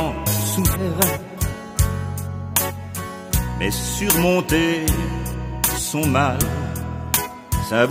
souffert, mais surmonté mal. Ça